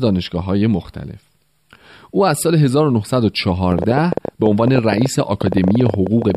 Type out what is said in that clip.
دانشگاه های مختلف. او از سال 1914 به عنوان رئیس آکادمی حقوق